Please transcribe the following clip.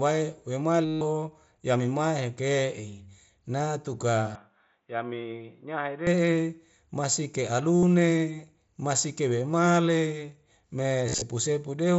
wae waemaleho yamimae heke'i natuka yami nya hede'e masike alune masike weimale me sepu sepu